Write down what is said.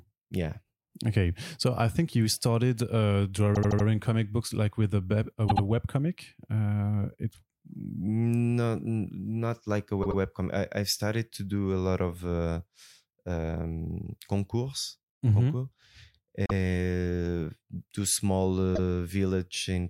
Yeah. Okay, so I think you started uh, drawing comic books like with a, web, a web comic. Uh, it no, not like a web comic. I, I started to do a lot of uh, um, concours, mm -hmm. concours uh, to small uh, village in